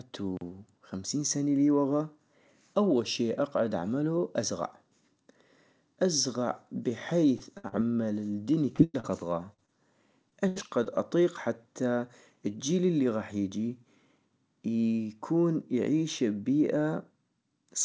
خمسين سني لي وغا! ، اول شي اقعد اعملو ازغع، ازغع بحيث اعمل الدني كلا خضغا، اشقد اطيق حتى الجيل الي غاح يجي يكون يعيش ابيئة